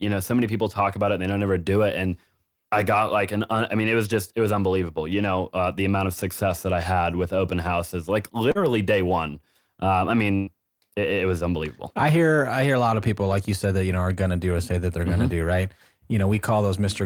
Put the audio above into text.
You know, so many people talk about it, and they don't ever do it, and I got like an un- I mean, it was just it was unbelievable. You know, uh, the amount of success that I had with open houses, like literally day one. Um, I mean, it, it, was unbelievable. I hear I hear a lot of people, like you said, that you know are gonna do or say that they're mm-hmm. gonna do right. You know, we call those Mister